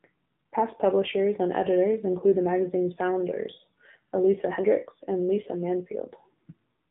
Past publishers and editors include the magazine's founder, Elisa Hendricks, and Lisa Manfield.